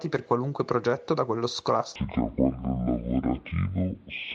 per qualunque progetto da quello scolastico a quello lavorativo